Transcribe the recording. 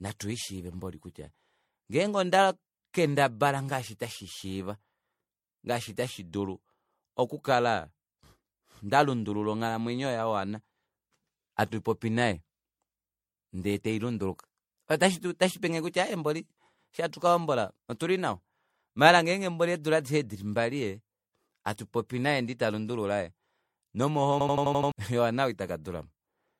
natwiishiive mboli kutya ngenge ondakendabala ngaashi tashishiiva ngaashi tashidulu okukala ndalundulula onghalamwenyo ya johanna hatu popi naye ndee tailunduluka otashipenge kutya aaye mboli eshi hatu kahombola otuli nawa maala mboli ngenge eedula adishe edi dilimbali hatu popi naye ndee italundulula ee nomohombo johanna ou itakadulamo